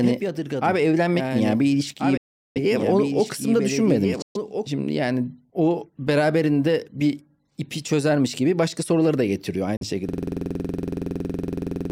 hep yadırgadım. Yani Abi evlenmek mi ya? Bir ilişkiyi belediye. O, o kısımda düşünmedim hiç. Şimdi yani o beraberinde bir ipi çözermiş gibi başka soruları da getiriyor aynı şekilde.